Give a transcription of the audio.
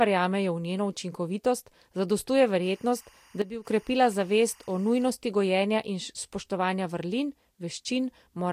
verjamejo v njeno učinkovitost, zadostuje verjetnost, da bi okrepila zavest o nujnosti gojenja in spoštovanja vrlin, veščin,